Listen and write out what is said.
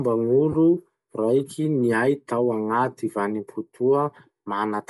gn'olo raiky niay tao agnaty vanim-potoa